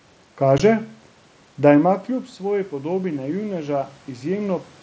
Kaže, da ima kljub svoji podobi naivneža izjemno